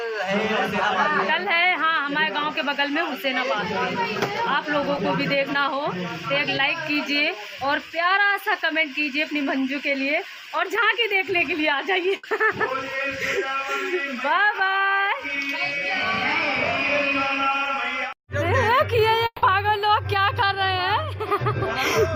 है कल है हाँ हमारे गांव के बगल में हुसैन आबाद आप लोगों को भी देखना हो तो एक लाइक कीजिए और प्यारा सा कमेंट कीजिए अपनी मंजू के लिए और के देखने के लिए आ जाइए बाय बाय ये पागल लोग क्या कर रहे हैं